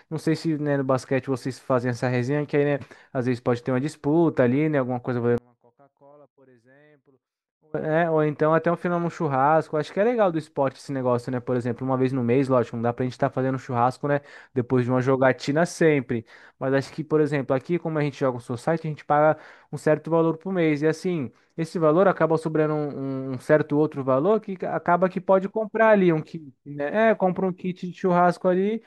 Não sei se, né, no basquete vocês fazem essa resenha, que aí, né, às vezes pode ter uma disputa ali, né? Alguma coisa valendo uma Coca-Cola, por exemplo. Ou, é, ou então até um final um churrasco. Acho que é legal do esporte esse negócio, né? Por exemplo, uma vez no mês, lógico, não dá pra gente estar fazendo churrasco, né? Depois de uma jogatina sempre. Mas acho que, por exemplo, aqui, como a gente joga um society, a gente paga um certo valor por mês. E assim, esse valor acaba sobrando um, um um certo outro valor que ca- acaba que pode comprar ali um kit, né? É, compra um kit de churrasco ali